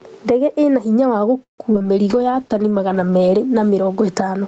Ndege ĩno mbinya wa gũkuuwa mirigo ya tani magana meri na mĩrongo ĩtano